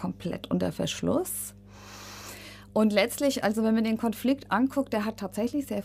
komplett unter Verschluss. Und letztlich, also wenn man den Konflikt anguckt, der hat tatsächlich sehr